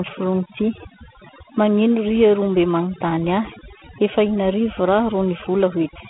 noforony ty: 'Magnino riha ro mbe magnotany ahy? Efa inarivo raho ro nivola hoe